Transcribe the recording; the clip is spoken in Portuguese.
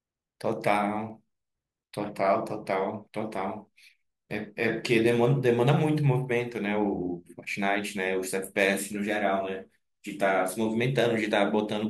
Total, total, total, total. É, é porque demanda, demanda muito movimento, né? O Fortnite, né? Os FPS no geral, né? De estar se movimentando, de estar botando